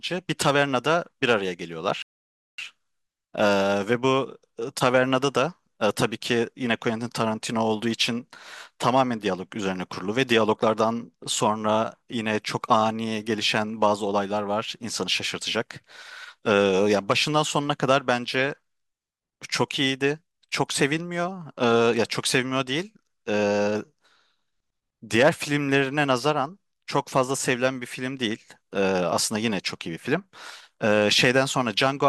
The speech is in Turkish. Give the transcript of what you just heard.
bir tavernada bir araya geliyorlar. Ee, ve bu e, tavernada da e, tabii ki yine Quentin Tarantino olduğu için tamamen diyalog üzerine kurulu ve diyaloglardan sonra yine çok ani gelişen bazı olaylar var insanı şaşırtacak. Ee, ya başından sonuna kadar bence çok iyiydi. Çok sevilmiyor. Ee, ya çok sevilmiyor değil. Diğer filmlerine nazaran çok fazla sevilen bir film değil. Ee, aslında yine çok iyi bir film. Ee, şeyden sonra Django